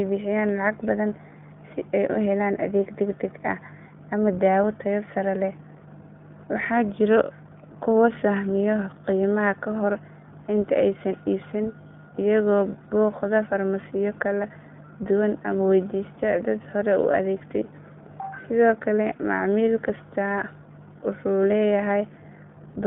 bixiyaan lacag badan si ay u helaan adeeg degdeg ah ama daawo tayo sare leh. Waxaa jira kuwa sahmiyo qiimaha ka hor inta aysan iibsan, iyagoo booqda farmasiyo kala duwan ama weydiista dad hore u adeegtay. Sidoo kale, macamiil kastaa wuxuu leeyahay